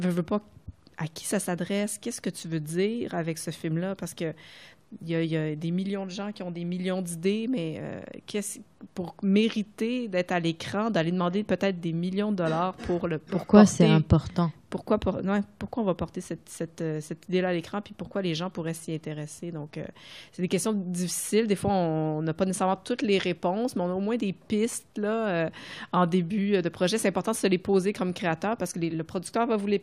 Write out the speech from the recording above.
je veux pas à qui ça s'adresse, qu'est-ce que tu veux dire avec ce film-là, parce que il y, a, des millions de gens qui ont des millions d'idées, mais euh, qu'est-ce pour mériter d'être à l'écran, d'aller demander peut-être des millions de dollars pour le Pourquoi c'est important pourquoi, pourquoi on va porter euh, cette, idée-là à l'écran, puis pourquoi les gens pourraient s'y intéresser. Donc, euh, c'est des questions difficiles. Des fois, on n'a pas nécessairement toutes les réponses, mais on a au moins des pistes là, euh, en début de projet. C'est important de se les poser comme créateur parce que le producteur va vous les